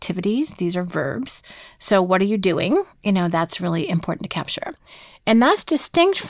activities, these are verbs. So, what are you doing? You know, that's really important to capture. And that's distinct